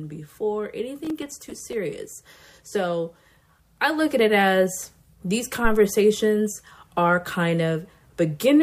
before anything gets too serious so i look at it as these conversations are kind of